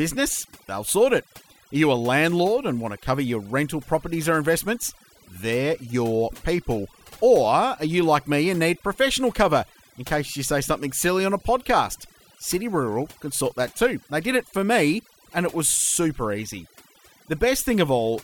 business? They'll sort it. Are you a landlord and want to cover your rental properties or investments? They're your people. Or are you like me and need professional cover in case you say something silly on a podcast? City Rural can sort that too. They did it for me and it was super easy. The best thing of all